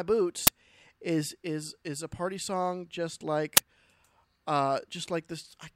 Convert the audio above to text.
Boots is is is a party song just like uh, just like this I